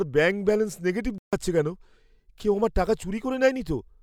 Bank balance negative দেখাচ্ছে কেন? কেউ আমার টাকা চুরি করে নেয়নি তো?